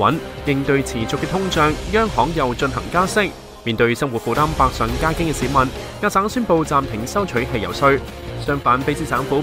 稳。应对持续嘅通胀，央行又进行加息。面对生活负担百上加驚嘅市民，各省宣布暂停收取汽油税。相反，卑斯省府